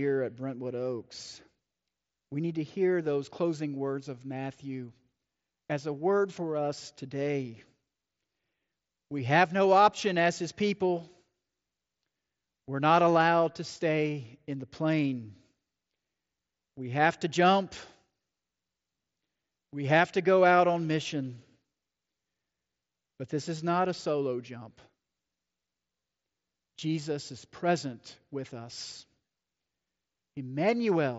here at Brentwood Oaks, we need to hear those closing words of Matthew as a word for us today. We have no option as his people. We're not allowed to stay in the plane. We have to jump. We have to go out on mission. But this is not a solo jump. Jesus is present with us. Emmanuel